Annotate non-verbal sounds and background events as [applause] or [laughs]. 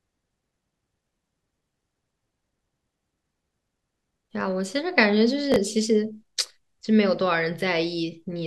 [laughs] 呀，我其实感觉就是，其实真没有多少人在意你